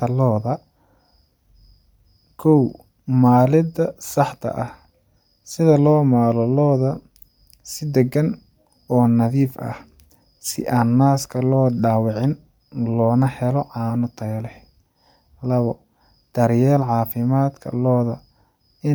looda kow malida looda si taxadar leh si naaska loo dawicin oo laga